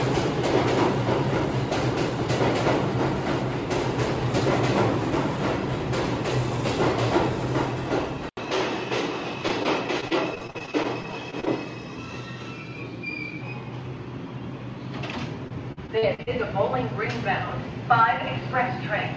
following ring 5 express train.